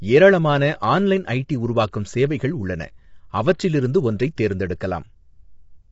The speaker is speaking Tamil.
ஏராளமான ஆன்லைன் ஐடி உருவாக்கும் சேவைகள் உள்ளன, அவற்றிலிருந்து ஒன்றைத் தேர்ந்தெடுக்கலாம்.